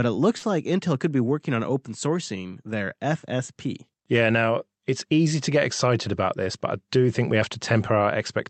but it looks like Intel could be working on open sourcing their FSP. Yeah, now it's easy to get excited about this, but I do think we have to temper our